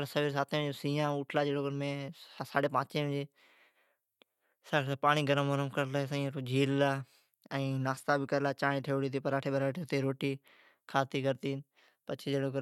ساکڑی سویر اسرا جی پانچی بجی اوٹھلا سیاڑیم پاڑین گرم کرلی جھیللا۔ پراٹھی روٹی ڈجی کھالی پچھی